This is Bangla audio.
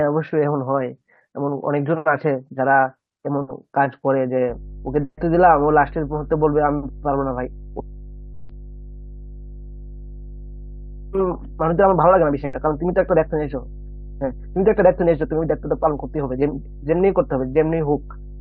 অবশ্যই এমন হয় এমন অনেকজন আছে যারা এমন কাজ করে যে ওকে দায়িত্ব দিলাম ও লাস্টের মুহূর্তে বলবে আমি পারবো না ভাই উম, মানুষদের আমার ভালো লাগে না বেশি একটা কারণ তুমি তো একটা দায়িত্ব নিয়েছো হ্যাঁ তুমি তো একটা দায়িত্ব নিয়েছো তুমি ওই দায়িত্বটা পালন করতে হবে যেমনি করতে হবে যেমনি হোক এটা